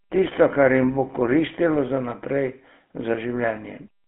Tisto, kar jim bo koristilo za naprej, za življenje.